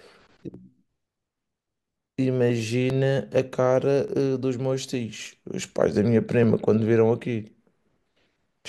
Imagina a cara, eh, dos meus tios, os pais da minha prima, quando viram aqui.